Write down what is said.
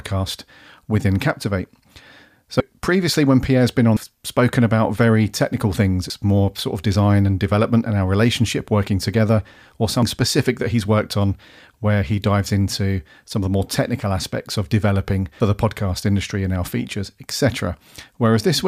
podcast within Captivate. So, previously, when Pierre's been on we've spoken about very technical things. It's more sort of design and development and our relationship working together, or something specific that he's worked on where he dives into some of the more technical aspects of developing for the podcast industry and our features, etc. Whereas this